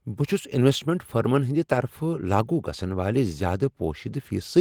بہٕ چھس انویسٹمنٹ فرمن ہنٛد طرفہٕ لاگو گژھن والہ زیادٕ پوشیدٕ فیسہٕ